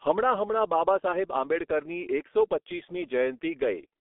હમણાં હમણાં બાબા સાહેબ આંબેડકરની એકસો પચ્ચીસમી જયંતિ ગઈ.